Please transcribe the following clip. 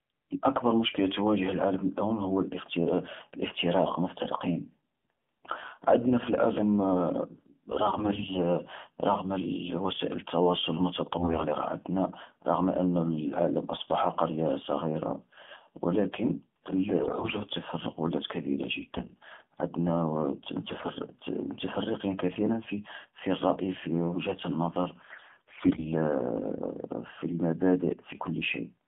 أكبر مشكلة تواجه العالم الآن هو الافترا الافتراق مفترقين. عندنا في العالم رغم رغم الوسائل التواصل المتطورة اللي راها عندنا، رغم أنو العالم أصبح قرية صغيرة، ولكن الأوجه التفرق ولات كبيرة جدا. عندنا التفرق مت-متفرقين كثيرا في في الرأي في وجهة النظر، في المبادئ في كل شيء.